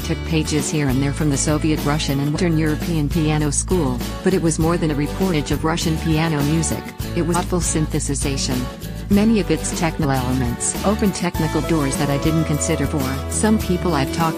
took pages here and there from the Soviet Russian and Western European piano school, but it was more than a reportage of Russian piano music, it was thoughtful synthesization. Many of its technical elements opened technical doors that I didn't consider before. Some people I've talked